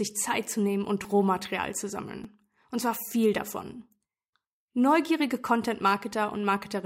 sich Zeit zu nehmen und Rohmaterial zu sammeln. Und zwar viel davon. Neugierige Content-Marketer und Marketerinnen